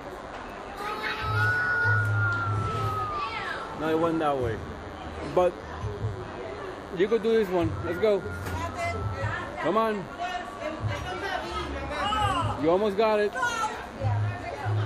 no, it went that way. But you could do this one. Let's go. Come on. You almost got it.